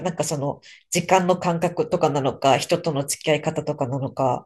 なんかその時間の感覚とかなのか、人との付き合い方とかなのか。